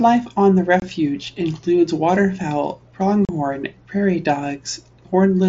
on the refuge includes waterfowl, pronghorn, prairie dogs, horned